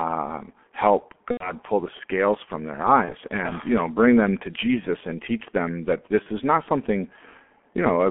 um, help God pull the scales from their eyes and you know bring them to Jesus and teach them that this is not something you know,